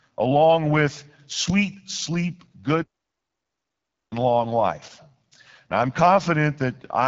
along with sweet sleep, good and long life. Now, I'm confident that